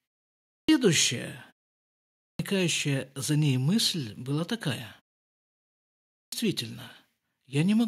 следующая, возникающая за ней мысль была такая. Действительно, я не